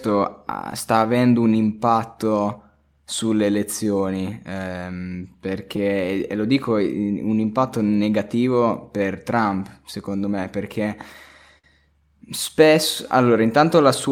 questo ah, sta avendo un impatto sulle elezioni, ehm, perché, e lo dico, un impatto negativo per Trump, secondo me, perché spesso, allora intanto la sua